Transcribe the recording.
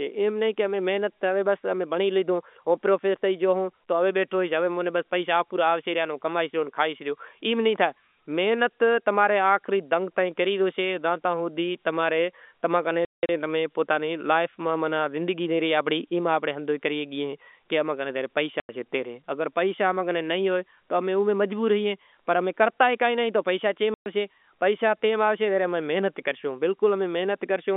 ایم نہیں کہ امیں محنت کری بھنڑی لیدہو محنت تماری آخری دم تائیں کری ریو ہوسے۔ اگر پیشا اماں کن نہیں ہوئیں تو امیں مزبور ہوئیں۔